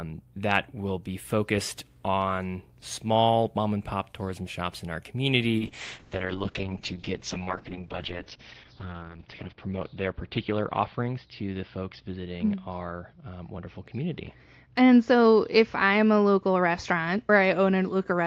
that will be focused on small mom and pop tourism shops in our community that are looking to get some marketing budget um, to kind of promote their particular offerings to the folks visiting mm-hmm. our um, wonderful community. And so, if I'm a local restaurant or I own a local